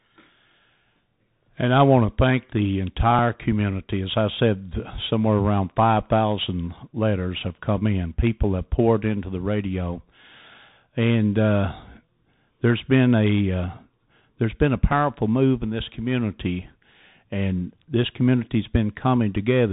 And I want to thank the entire community. As I said, somewhere around 5,000 letters have come in. People have poured into the radio. And, uh, there's been a uh, there's been a powerful move in this community, and this community's been coming together.